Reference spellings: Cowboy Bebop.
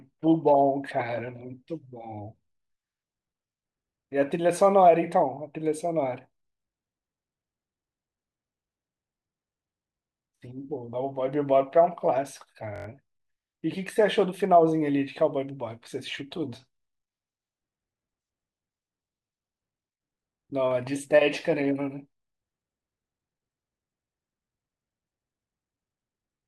muito bom, cara, muito bom. E a trilha sonora, então? A trilha sonora. Sim, pô, Cowboy Bebop é um clássico, cara. E o que que você achou do finalzinho ali de Cowboy Bebop? Você assistiu tudo? Não, de estética, nenhuma, né?